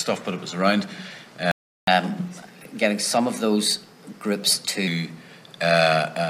stuff, but it was around um, getting some of those groups to uh,